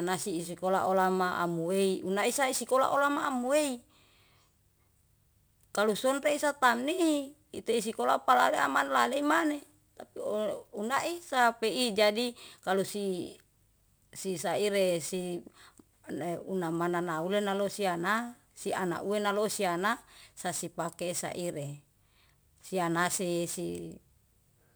anasi isikola olama amuei una isa isikola olama amuei. Kalu sonpe isa tamni, ite isikola palale amanlale maneh. Tapi on unai sape ijadi kalu si si saire si unamananau nalosie ana si ana ue nalosi si ana, sasi pake saire. Si anasi, si